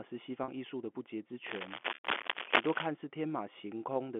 是西方艺术的不竭之泉，许多看似天马行空的